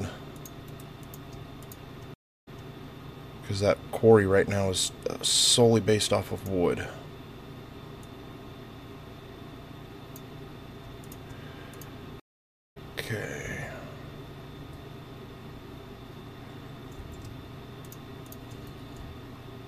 Because that quarry right now is uh, solely based off of wood.